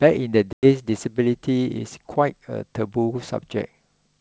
back in the days disability is quite a taboo subject